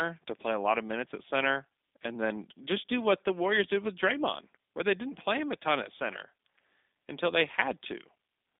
to play a lot of minutes at center, and then just do what the Warriors did with Draymond, where they didn't play him a ton at center until they had to